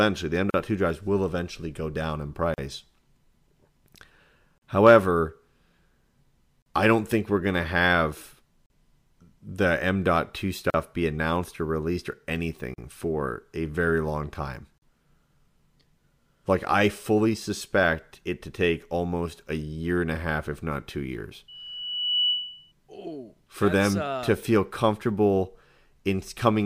eventually. The M.2 drives will eventually go down in price. However, I don't think we're going to have the M.2 stuff be announced or released or anything for a very long time. Like I fully suspect it to take almost a year and a half, if not two years, Ooh, for them uh... to feel comfortable in coming